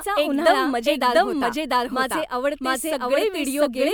उन्हाळा एकदम मजेदार होता. माझे आवडते सगळे